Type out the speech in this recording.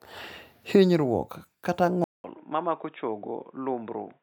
hinyruok kata ng'ol mamako chogo lumbru?